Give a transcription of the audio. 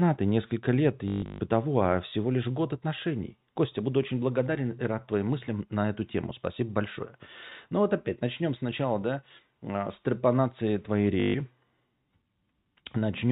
женаты несколько лет или типа того, а всего лишь год отношений. Костя, буду очень благодарен и рад твоим мыслям на эту тему. Спасибо большое. Ну вот опять, начнем сначала, да, а, с трепанации твоей речи. Начнем